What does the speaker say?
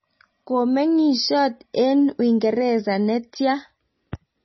komeng'isot eng' uingeresa ne tya?